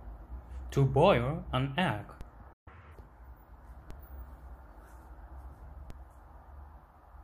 To boil an egg.